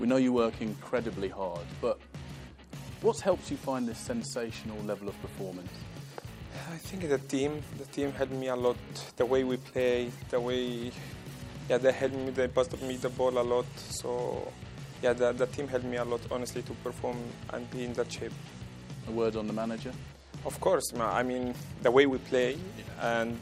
We know you work incredibly hard, but what's helped you find this sensational level of performance? I think the team, the team helped me a lot. The way we play, the way, yeah, they helped me. They passed me the ball a lot. So yeah, the, the team helped me a lot, honestly, to perform and be in that shape. A word on the manager? Of course, I mean, the way we play, yeah. and